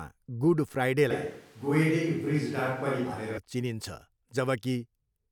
good फ्राइडेलाई गोएडे वृजडाग पनि भनेर चिनिन्छ जबकि